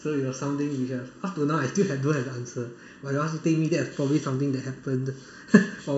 so it was something which was up to now I still have don't have the answer but you ask me to think maybe that was something that happened while